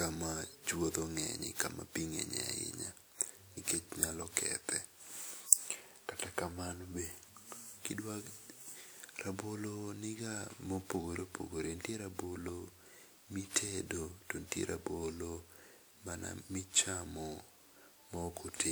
kama chuodho ng'eny ka ma pi ng'enye nikech nyalo kethe. Kata kamano be ki idwa rabolo ni ga ma opogore opogore. Nitie rabolo mi itedo to nitie rabolo mana mi ichamo ma ok